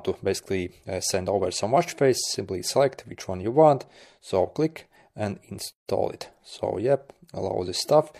to basically uh, send over some watch face simply select which one you want so click and install it. So yep, allow this stuff